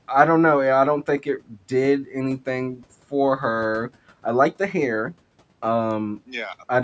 I don't know. I don't think it did anything for her. I like the hair. Um, yeah. I